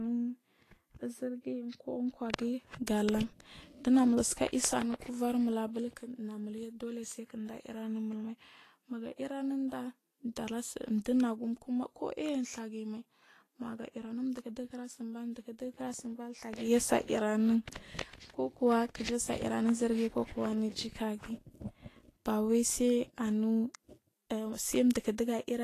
iranai izirgin ko kugin ga lan ɗunamulsai salu kuvarm ul nanualye dole saikiinɗa irannumul maim aga ira nuuda ɗunagum kuma ko iy ɗhajinmai maha sai irin a nuun kukuwa kijasai irri anu zirge kokuwa anu jikagiyi bawai sai anu saaɗukuɗiga